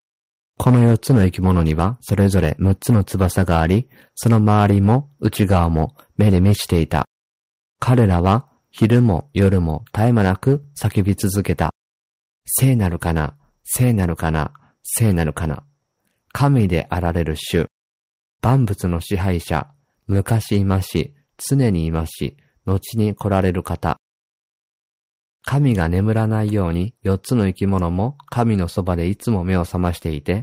この4つの生き物にはそれぞれ6つの翼があり、その周りも内側も目で満ちていた。彼らは昼も夜も絶え間なく叫び続けた。聖なるかな、聖なるかな、聖なるかな。神であられる主。万物の支配者、昔いまし、常にいまし、後に来られる方。神が眠らないように四つの生き物も神のそばでいつも目を覚ましていて、